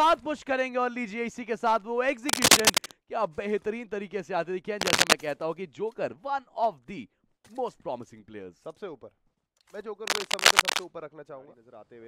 साथ पुश करेंगे और लीजिए इसी के साथ वो एग्जीक्यूशन क्या बेहतरीन तरीके से आते देखिए जैसा मैं कहता हूँ कि Joker one of the most promising players सबसे ऊपर मैं जोकर को इस समय पे सबसे ऊपर रखना चाहूंगा नजर आते हुए